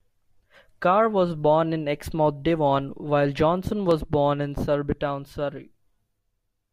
Carr was born in Exmouth, Devon, while Johnson was born in Surbiton, Surrey.